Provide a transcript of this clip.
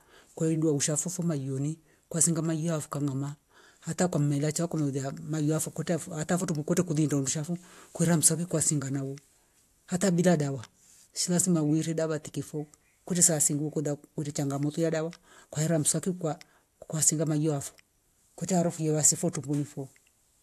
kwaidua ushafofo maiyoni kwasinga maiya fu'kangama hata kwa mmela chako lolia ahm maiyafo kwetafo hatafo tukute kulindungusha kwera msaki kwa singana wo hata bila dawa shi lazima uwire dawa tikifo kute sasirwo kwenda kuri changamoto ya dawa kwa hera mswaki kwa- kwasinga maiyafo kweta harufu yeyawa sifoto kungu nifo